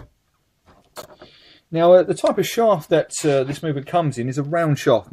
Now uh, the type of shaft that uh, this movement comes in is a round shaft